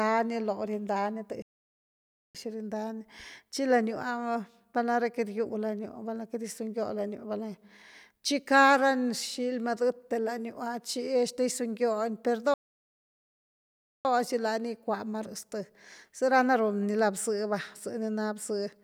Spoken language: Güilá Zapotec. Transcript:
rindani loo. rinda ni tëxu rninda ni, tchi lany gyu ‘ah valnare queity gyu lany gyu, val nare queity gizun gio lany gyu tchi cá ra xily ma dëthe lanygyu ah tchi hasta gizungioni per doo zy lani bcua manir rh zth, zë rá’na run ni la bxë va, zë ni na bxë.